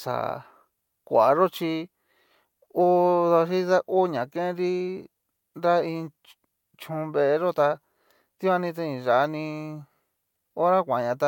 xa kuayó chí, hó davaxhiki ta ho ña kenri chón vée tá dikuani ta ni yani hora kuanña, ta